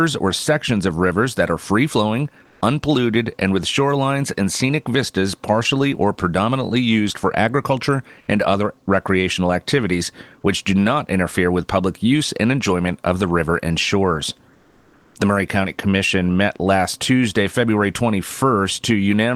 or sections of rivers that are free flowing, unpolluted, and with shorelines and scenic vistas partially or predominantly used for agriculture and other recreational activities, which do not interfere with public use and enjoyment of the river and shores. The Maury County Commission met last Tuesday, February 21st, to unanimous,